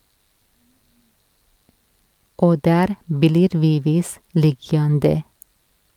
Og der blir vi visst liggjande ...